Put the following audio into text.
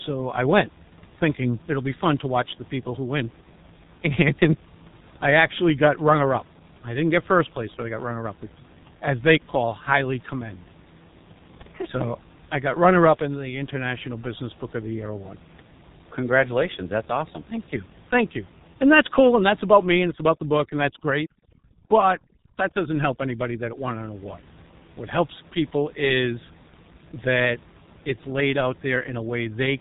So I went thinking it'll be fun to watch the people who win, and I actually got runner up. I didn't get first place, but I got runner up, which as they call highly commend. So I got runner up in the International Business Book of the Year award. Congratulations. That's awesome. Thank you. Thank you. And that's cool. And that's about me and it's about the book and that's great. But that doesn't help anybody that won an award. What helps people is that it's laid out there in a way they